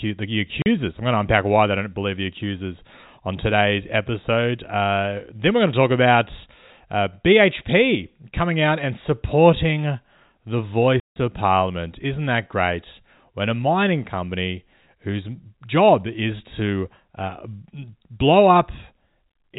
the accusers. I'm going to unpack why they don't believe the accusers on today's episode. Uh, then we're going to talk about uh, BHP coming out and supporting the voice to Parliament. Isn't that great? When a mining company whose job is to uh, blow up